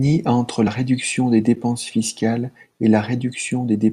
Ni entre la réduction des dépenses fiscales et la réduction des